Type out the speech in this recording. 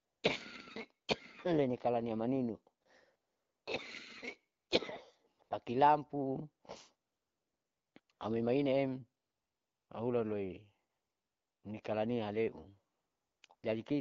loini kalania maninu pakai lampu amoimainaem ahulaloi nikalania haleu jadi